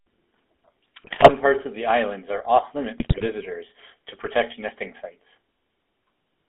Some parts of the islands are off limits to visitors to protect nesting sites.